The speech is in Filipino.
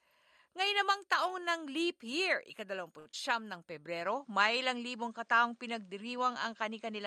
Ngayon namang taong ng leap year, ikadalawamput siyam ng Pebrero, may ilang libong kataong pinagdiriwang ang kanilang